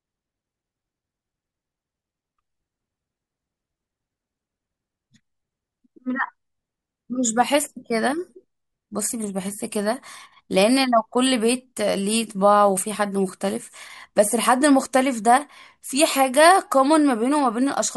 لا مش بحس كده بصي مش بحس كده لان لو كل بيت ليه طباع وفي حد مختلف بس الحد المختلف ده في حاجة common ما بينه وما بين الاشخاص